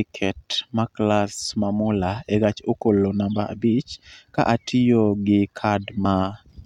tiket ma klas ma mula e gach okolo namba abich ka atiyo gi kad maa